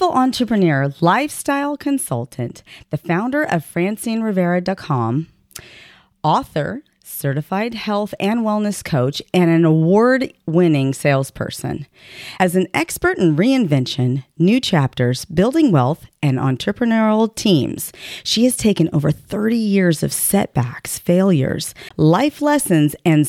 entrepreneur, lifestyle consultant, the founder of FrancineRivera.com, author certified health and wellness coach, and an award winning salesperson. As an expert in reinvention, new chapters, building wealth, and entrepreneurial teams, she has taken over 30 years of setbacks, failures, life lessons, and